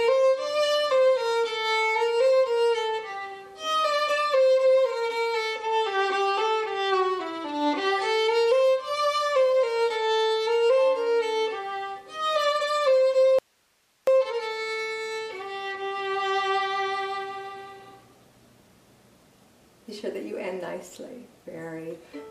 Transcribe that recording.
sure that you end nicely, very